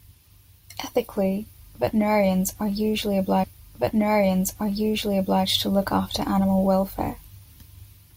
Ethically, veterinarians are usually obliged to look after animal welfare.